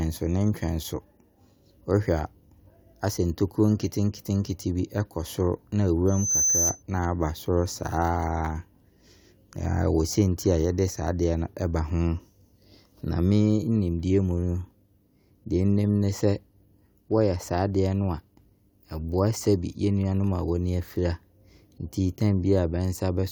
ntwɛnso ne ntwɛnso. Wohwɛ a asɛ ntokuro nketenkete bi ɛkɔ soro na awira mu kakra na aba soro saa. Ɛwɔ senti a yɛde saa adeɛ no ɛba ho. Na me nimdeɛ mu no deɛ nnim ne sɛ woyɛ saa adeɛ no a ɛboa sabi yɛnnuanom a b'ani anifra. Nti time biara bɛnsa bɛsɔ